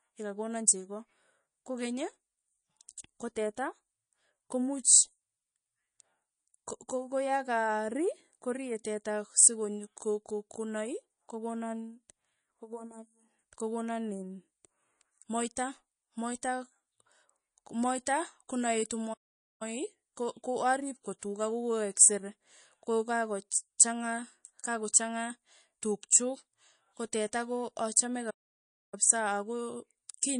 yekakona cheko, kokeny, ko teta, ko muuch ko- ko koyakarii, korie teta sikonyor ko- ko- konaii, kokonan kokonan- kokonan iin moita moita moita kanetu moe a- aariip kotuka kokoeek sere, kokakochang'a kakochang'a tukchu koteta achame kapisa aku kiy